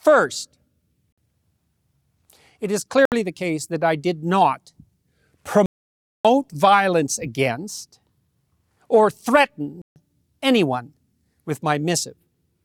First, it is clearly the case that I did not promote violence against, or threaten anyone with my missive.